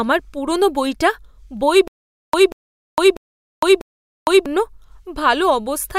আমার পুরনো বইটা বই জন্য ভালো অবস্থায়